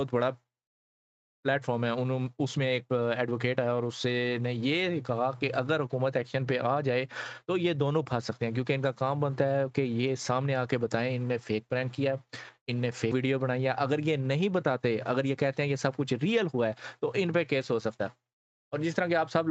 बड़ा प्लेटफॉर्म है उन उसमें एक एडवोकेट है और उससे ने ये कहा कि अगर हुकूमत एक्शन पे आ जाए तो ये दोनों फंस सकते हैं क्योंकि इनका काम बनता है कि ये सामने आके बताएं इनने फेक प्रैंक किया इनने फेक वीडियो बनाई है अगर ये नहीं बताते अगर ये कहते हैं ये सब कुछ रियल हुआ है तो इन पर केस हो सकता है और जिस तरह के आप सब